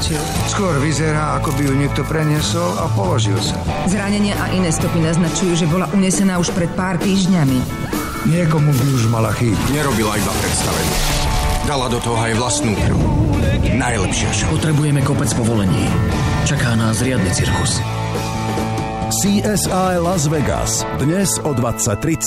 vláčil. Skôr vyzerá, ako by ju niekto preniesol a položil sa. Zranenie a iné stopy naznačujú, že bola unesená už pred pár týždňami. Niekomu by už mala chýb. Nerobila iba predstavenie. Dala do toho aj vlastnú krv. Najlepšia šo. Potrebujeme kopec povolení. Čaká nás riadny cirkus. CSI Las Vegas. Dnes o 20.30